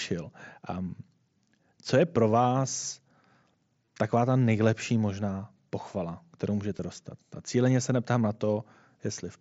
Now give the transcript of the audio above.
završil. Um, co je pro vás taková ta nejlepší možná pochvala, kterou můžete dostat? A cíleně se neptám na to, jestli v